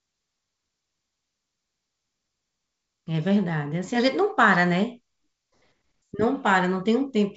É verdade. Assim, a gente não para, né? Não para, não tem um tempo